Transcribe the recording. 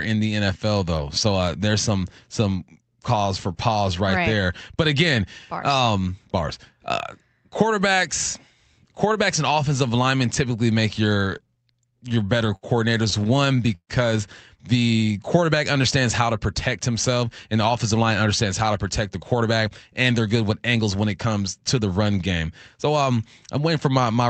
in the NFL though, so uh, there's some some cause for pause right, right. there. But again, bars. Um, bars. Uh, quarterbacks, quarterbacks and offensive linemen typically make your your better coordinators. One because the quarterback understands how to protect himself, and the offensive line understands how to protect the quarterback, and they're good with angles when it comes to the run game. So um, I'm waiting for my, my